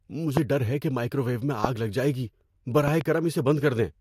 مجھے ڈر ہے کہ مائیکروویو میں آگ لگ جائے گی۔ براہ کرم اسے بند کر دیں۔